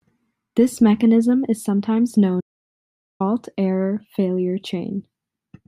This mechanism is sometimes known Fault-Error-Failure chain.